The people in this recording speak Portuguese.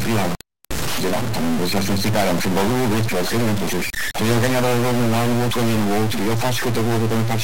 real. Dizia, não, também vocês não se ficaram, se valeu disto, basicamente. Vocês... Então, ele ganha valor num ano, o outro ganha no outro, e ele faz 50 gols, ele também faz